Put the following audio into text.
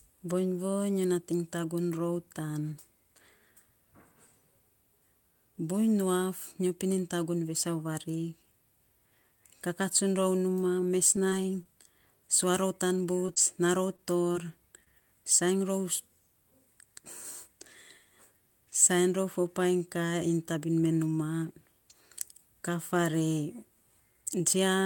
Voiny voiny nyo nating tagun to, buiny tuaf nyo pinin tagun vesau varik kaka tsun rou numa sua rou tan buts na rou tor sainy rou fo painy ka iny tabin me numa, ka farei tsian,